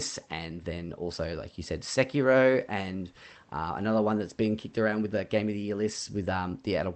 this, and then also like you said, Sekiro, and uh, another one that's being kicked around with the Game of the Year lists with um, the Outer